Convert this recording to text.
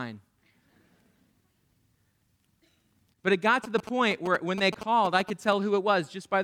fine. But it got to the point where when they called, I could tell who it was just by